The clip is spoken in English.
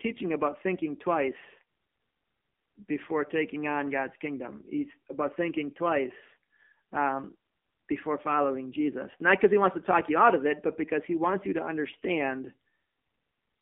teaching about thinking twice before taking on God's kingdom. He's about thinking twice um, before following Jesus. Not because he wants to talk you out of it, but because he wants you to understand